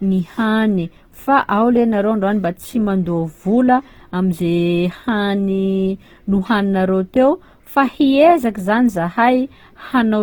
ny hany fa ao lehy nareo androany mba tsy mandoa vola amize hany nohaninareo teo fa hiezaka zany zahay hanao